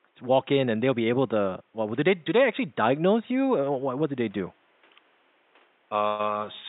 walk in and they'll be able to. Well, do they do they actually diagnose you? Uh, what what do they do? Uh,